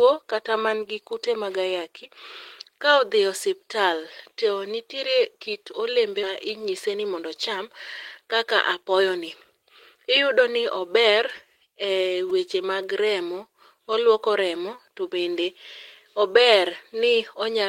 kata kute mag ayaki ka odhi osiptal to nitiere kit olembe ma inyise ni mondo ocham kaka apoyoni. Iyudo ni ober e weche mag remo, oluoko remo to bende ober ni onyalo